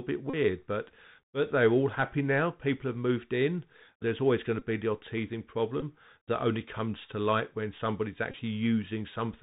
bit weird, but but they're all happy now. People have moved in. There's always going to be the odd teething problem that only comes to light when somebody's actually using something.